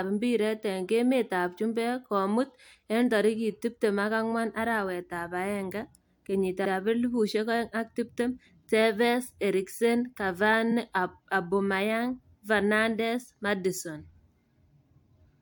ab mbiret eng emet ab chumbek komuut 24.01.2020: Tevez, Eriksen, Cavani, Aubameyang, Fernandes, Maddison